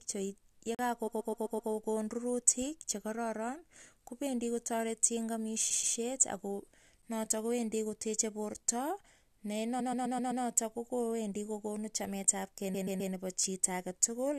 ye kagokonon rurutik che kororon kobendi kotoreti en amishet ago noton kowendi koteche borto ne noton kowendi kogunu chametabge nebo chito age tugul